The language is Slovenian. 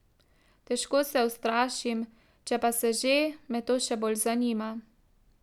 Težko se ustrašim, če pa se že, me to še bolj zanima.